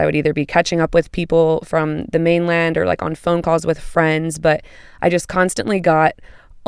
I would either be catching up with people from the mainland or like on phone calls with friends, but I just constantly got,